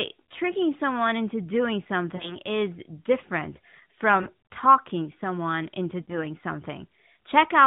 way, tricking someone into doing something is different from talking someone into doing something. Check out